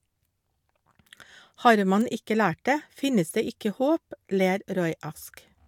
Har man ikke lært det, finnes det ikke håp, ler Roy Ask.